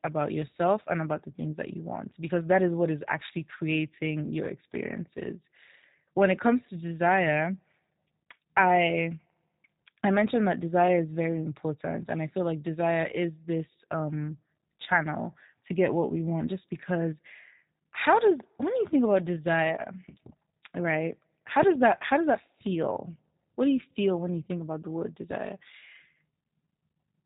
about yourself and about the things that you want because that is what is actually creating your experiences. When it comes to desire, I I mentioned that desire is very important and I feel like desire is this um channel to get what we want just because how does when you think about desire, right? How does that how does that feel? What do you feel when you think about the word desire?